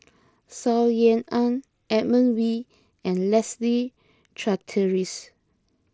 Saw Ean Ang Edmund Wee and Leslie Charteris